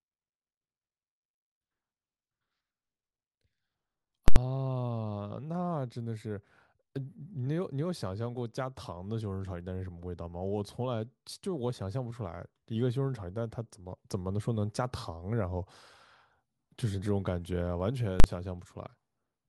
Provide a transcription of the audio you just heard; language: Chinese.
啊，那真的是，呃你有你有想象过加糖的西红柿炒鸡蛋是什么味道吗？我从来就我想象不出来，一个西红柿炒鸡蛋它怎么怎么能说能加糖，然后就是这种感觉完全想象不出来，